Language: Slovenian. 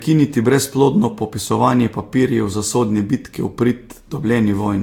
Prekiniti brezplodno popisovanje papirjev za sodne bitke v prid dobljeni vojni.